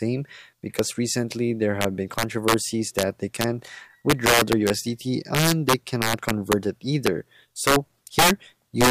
same because recently there have been controversies that they can withdraw their USDT and they cannot convert it either. So here you